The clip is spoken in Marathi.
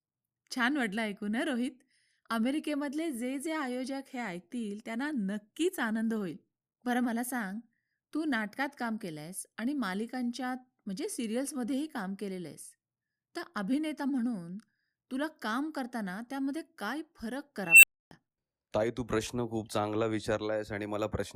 छान वाटलं ऐकून रोहित अमेरिकेमधले जे जे आयोजक हे ऐकतील त्यांना नक्कीच आनंद होईल बरं मला सांग तू नाटकात काम केलंयस आणि मालिकांच्या म्हणजे सिरियल्समध्येही काम केलेलं आहेस तर अभिनेता म्हणून तुला काम करताना त्यामध्ये काय फरक करावा ताई तू प्रश्न खूप चांगला विचारलायस आणि मला प्रश्नात